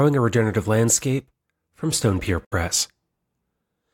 Growing a Regenerative Landscape from Stonepier Press.